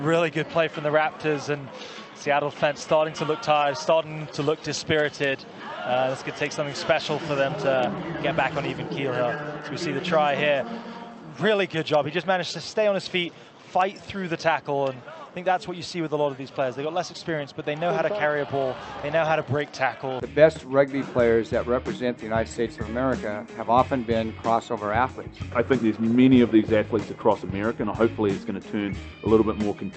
really good play from the Raptors. and. Seattle fans starting to look tired, starting to look dispirited. Uh, this could take something special for them to get back on even keel here. So we see the try here. Really good job. He just managed to stay on his feet, fight through the tackle, and I think that's what you see with a lot of these players. They've got less experience, but they know how to carry a ball. They know how to break tackle. The best rugby players that represent the United States of America have often been crossover athletes. I think there's many of these athletes across America, and hopefully it's going to turn a little bit more